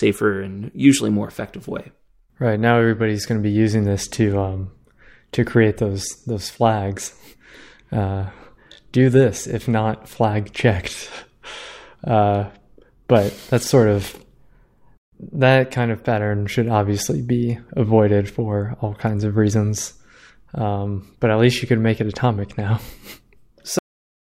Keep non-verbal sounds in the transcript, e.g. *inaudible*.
safer and usually more effective way Right now, everybody's going to be using this to um, to create those those flags. Uh, do this if not flag checked. *laughs* Uh, but that's sort of that kind of pattern should obviously be avoided for all kinds of reasons. Um, but at least you could make it atomic now. *laughs* so the